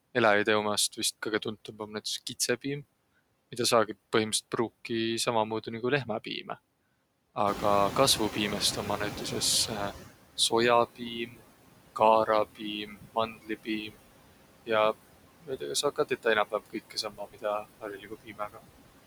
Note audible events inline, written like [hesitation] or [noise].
Eläjide ummist vist kõgõ tuntumb om näütüses kitsõpiim, midä saagi põhimõttõlidsõlt pruukiq sammamuudu nigu lehmäpiimä. Aga kasvopiimost ummaq näütüses [hesitation] sojapim, kaarapiim, mandlipiim ja näidega saa ka tetäq inämb-vähämb kõkkõ, midä hariligu piimäga.